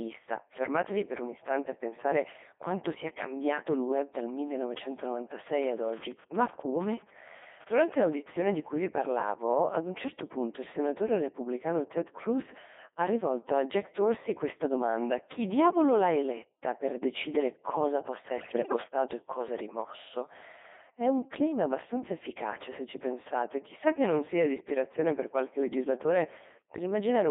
rivista. Fermatevi per un istante a pensare quanto sia cambiato il web dal 1996 ad oggi. Ma come? Durante l'audizione di cui vi parlavo, ad un certo punto il senatore repubblicano Ted Cruz ha rivolto a Jack Dorsey questa domanda. Chi diavolo l'ha eletta per decidere cosa possa essere postato e cosa rimosso? È un claim abbastanza efficace se ci pensate, chissà che non sia di ispirazione per qualche legislatore per immaginare